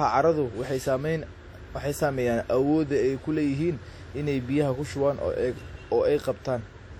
carradu waxay saameeyaan awoodda ay u leeyihiin inay biyaha ku shubaan oo ay qabtaan.